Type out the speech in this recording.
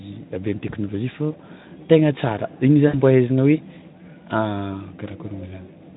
rahaben'ny teknôlôjia fao tegna tsara, igny zany mbô ahaizagna hoe karakôry moa zany